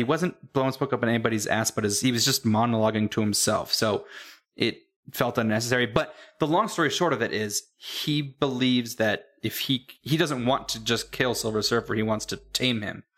wasn't blowing smoke up in anybody's ass, but his, he was just monologuing to himself. So it felt unnecessary. But the long story short of it is he believes that if he he doesn't want to just kill Silver Surfer, he wants to tame him.